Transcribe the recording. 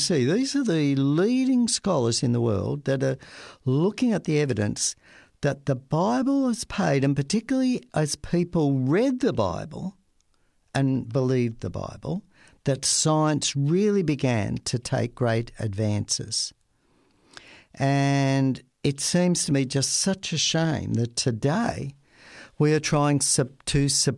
see these are the leading scholars in the world that are looking at the evidence that the Bible has paid, and particularly as people read the Bible and believed the Bible, that science really began to take great advances. And it seems to me just such a shame that today we are trying sup- to